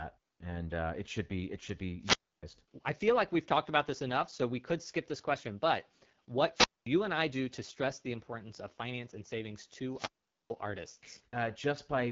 that and uh, it should be it should be utilized. I feel like we've talked about this enough, so we could skip this question. But what you and I do to stress the importance of finance and savings to artists? Uh, just by